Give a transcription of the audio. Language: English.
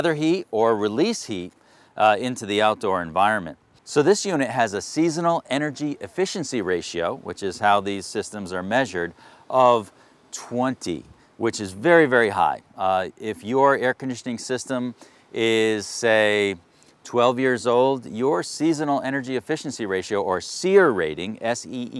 heat or release heat uh, into the outdoor environment. So this unit has a seasonal energy efficiency ratio, which is how these systems are measured, of 20, which is very, very high. Uh, if your air conditioning system is, say, 12 years old, your seasonal energy efficiency ratio, or SEER rating,